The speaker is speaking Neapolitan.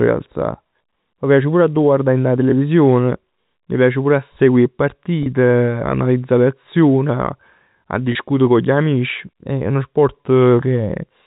rialà. Mi piace pur a d' 'o guardà dint 'a television. Mi piace pure a seguì 'e partite. Analizzà le azioni, a discutere cu l'amici. È nu sport che